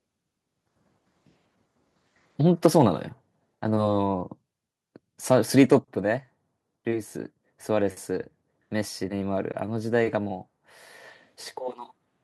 本当そうなのよ。あのーさスリートップね、ルイス、スアレス、メッシ、ネイマール、あの時代がもう、至高の、至